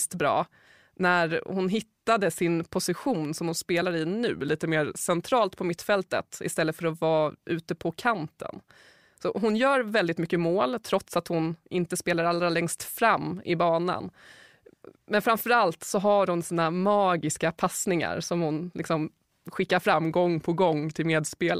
bra när hon hittade sin position som hon spelar i nu, lite mer centralt på mittfältet istället för att vara ute på kanten. Så hon gör väldigt mycket mål trots att hon inte spelar allra längst fram i banan. Men framförallt så har hon sina magiska passningar som hon liksom skickar fram gång på gång till medspelarna